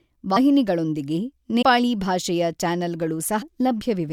ವಾಹಿನಿಗಳೊಂದಿಗೆ ,ನೇಪಾಳಿ ಭಾಷೆಯ ಚಾನೆಲ್ಗಳು ಸಹ ಲಭ್ಯವಿವೆ